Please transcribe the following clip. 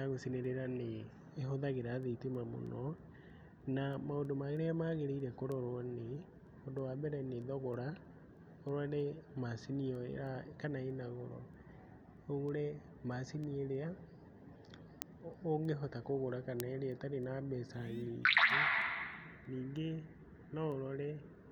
gũcinĩrĩra nĩ ĩhũthagĩra thĩtima mũno, na maũndũ marĩa magĩrĩire kũrorwo, ũndũ wa mbere nĩ thogora macini iyo kana ĩna goro ũgũre macini ĩrĩa ũngĩhota kũgũra kana ĩrĩa ĩtarĩ na mbeca nyingĩ no ũrore